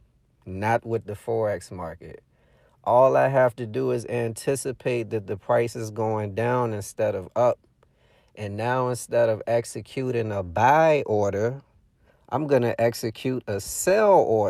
not with the Forex market. All I have to do is anticipate that the price is going down instead of up. And now, instead of executing a buy order, I'm going to execute a sell order.